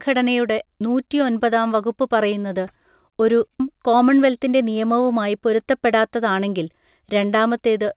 ഭരണഘടനയുടെ നൂറ്റിഒന്‍പതാം വകുപ്പ് പറയുന്നത്, ഒരു കോമൺവെൽത്തിൻ്റെ നിയമവുമായി പൊരുത്തപ്പെടാത്തതാണെങ്കിൽ, രണ്ടാമത്തേത്